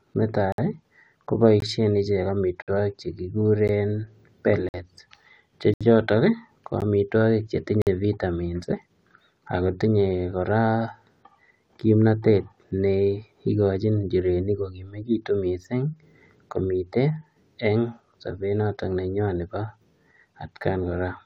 njireniik ko chekikuree pellets anan koam